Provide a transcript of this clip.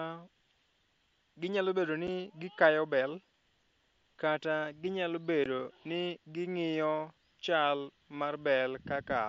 ginyalo bedo ni gikayo bel kata nyalo bedo ni gingiyo chal mar el kaka